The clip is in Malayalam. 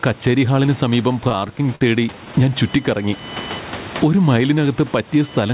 കച്ചേരി ഹാളിന് സമീപം പാർക്കിംഗ് തേടി ഞാൻ ചുറ്റിക്കറങ്ങി, ഒരു മൈലിനകത്ത് പറ്റിയ സ്ഥലം കണ്ടെത്താത്തതിൽ